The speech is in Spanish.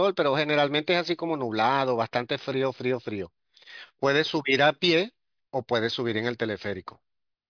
sol, pero generalmente es así como nublado, bastante frío, frío, frío. Puedes subir a pie o puedes subir en el teleférico.